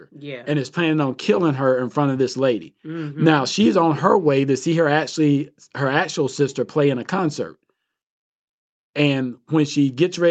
Yeah. And is planning on killing her in front of this lady. Mm-hmm. Now she's on her way to see her actually her actual sister play in a concert. And when she gets ready